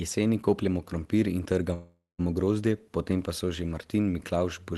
Jeseni kopljemo krompir in trgamo grozdje, potem pa so že Martin, Miklavž,